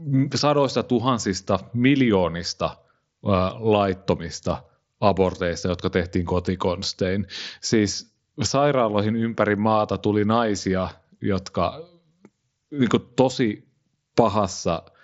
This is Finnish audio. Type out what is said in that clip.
sadoista tuhansista, miljoonista ö, laittomista aborteista, jotka tehtiin kotikonstein. Siis sairaaloihin ympäri maata tuli naisia, jotka niin kuin tosi pahassa